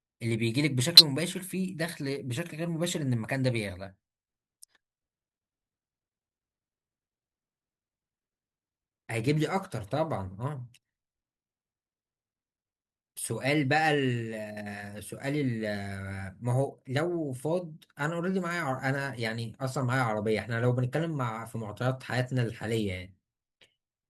اللي بيجيلك بشكل مباشر فيه دخل بشكل غير مباشر إن المكان ده بيغلى هيجيب لي أكتر طبعا اه سؤال بقى ال سؤال ال ما هو لو فاض انا اوريدي معايا عر- انا يعني اصلا معايا عربيه احنا لو بنتكلم مع في معطيات حياتنا الحاليه يعني